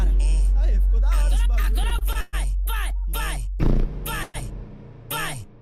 Aí, ficou da hora.